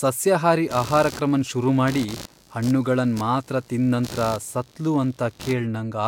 ಸಸ್ಯಾಹಾರಿ ಆಹಾರಕ್ರಮನ್ ಶುರು ಮಾಡಿ ಹಣ್ಣುಗಳನ್ ಮಾತ್ರ ತಿಂದ್ ನಂತ್ರ ಸತ್ಲು ಅಂತ ಕೇಳ್ ನಂಗ್